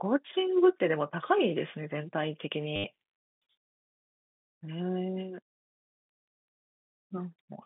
コーチングってでも高いですね、全体的に。えー、なんか、